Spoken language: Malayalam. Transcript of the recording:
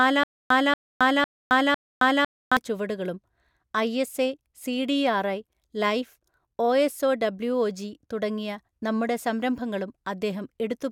ചുവടുകളും ഐഎസ്എ, സിഡിആർഐ , ലൈഫ്, ഒഎസ്ഒഡബ്ല്യുഒജി തുടങ്ങിയ നമ്മുടെ സംരംഭങ്ങളും അദ്ദേഹം എടുത്തുപറഞ്ഞു.